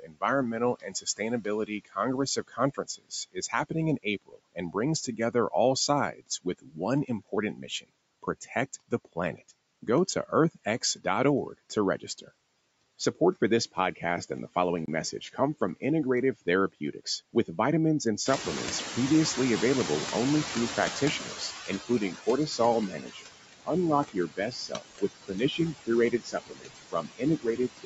Environmental and Sustainability Congress of Conferences is happening in April and brings together all sides with one important mission protect the planet. Go to earthx.org to register. Support for this podcast and the following message come from Integrative Therapeutics, with vitamins and supplements previously available only through practitioners, including Cortisol Manager. Unlock your best self with clinician curated supplements from Integrative